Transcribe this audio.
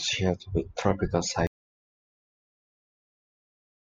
associated with tropical cyclones southeastern